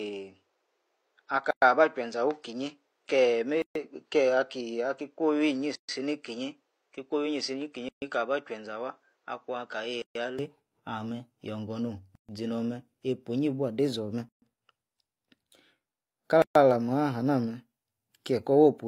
akaba chwuenzi ah-wiki-inyi, kehmay, keh aki aki ikwo-wuii-inyi isi ni ki-inyi, ki-kwo-wui-inyi isini ki-inyi ki-kwo-wui-inyi isi-niki-inyi, kaba chwuenze awah, akuan-ka yei-yi alei, ah-meh, yorn-gor no'm sinor meh, eipua-inyi bua- dei zor-meh, kala-la mah-hana-meh, kie-ko wopu